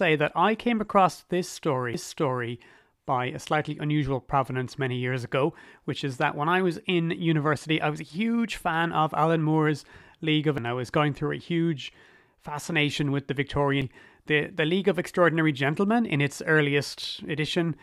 say that I came across this story by a slightly unusual provenance many years ago, which is that when I was in university, I was a huge fan of Alan Moore's League of I was going through a huge fascination with the Victorian the the, the League of Extraordinary Gentlemen in its earliest edition